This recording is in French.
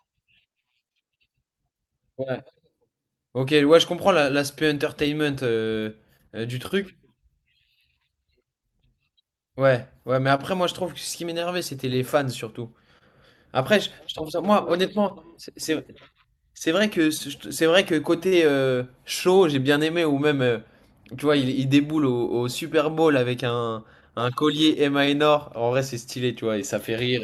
Ouais. Ok, ouais, je comprends la- l'aspect entertainment euh, euh, du truc. Ouais, ouais, mais après, moi je trouve que ce qui m'énervait, c'était les fans surtout. Après, je, je trouve ça, moi, honnêtement, c'est. c'est- C'est vrai que c'est vrai que côté euh, show, j'ai bien aimé ou même euh, tu vois, il, il déboule au, au Super Bowl avec un un collier Emma Enor. En vrai, c'est stylé, tu vois, et ça fait rire